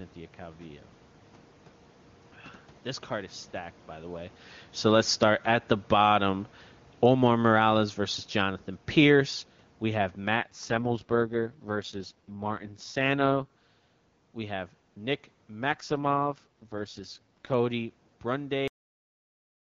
Cynthia Calvillo. This card is stacked, by the way. So let's start at the bottom. Omar Morales versus Jonathan Pierce. We have Matt Semelsberger versus Martin Sano. We have Nick Maximov versus Cody Brundage.